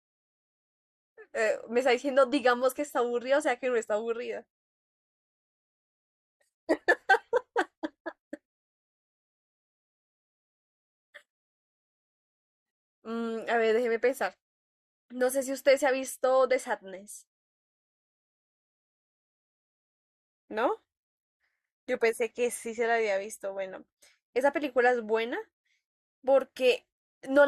Eh, me está diciendo, digamos que está aburrida, o sea que no está aburrida. Mm, a ver, déjeme pensar. No sé si usted se ha visto The Sadness, ¿no? Yo pensé que sí se la había visto. Bueno, esa película es buena porque no